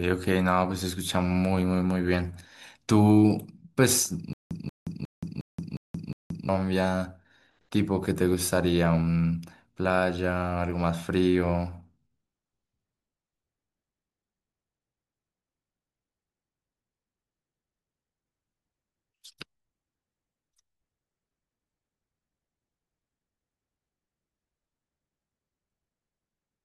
ok, no, pues se escucha muy, muy, muy bien. Tú, pues, no Colombia, tipo, ¿qué te gustaría? ¿Un playa, algo más frío?